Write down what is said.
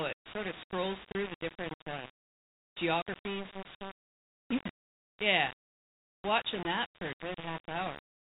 it sort of scrolls through the different uh, geographies and stuff. Yeah, yeah, watching that for a good half hour.